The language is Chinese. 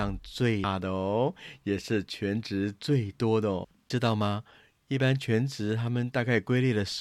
量最大的哦，也是全职最多的哦，知道吗？一般全职他们大概归类了十